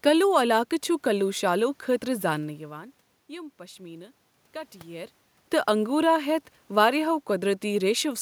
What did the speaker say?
کلّو علاقہٕ چھُ کلّو شالو خٲطرٕ زانٛنہٕ یوان، یم پشمینہٕ، کٹہٕ ییر، تہٕ انگورا ہٮ۪تھ واریہو قۄدرٔتی ریشو